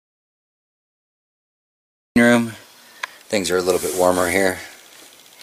room. Things are a little bit warmer here.